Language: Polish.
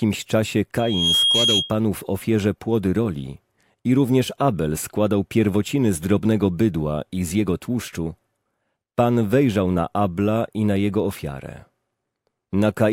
jakimś czasie Kain składał panu w ofierze płody roli i również Abel składał pierwociny z drobnego bydła i z jego tłuszczu, Pan wejrzał na Abla i na jego ofiarę. Na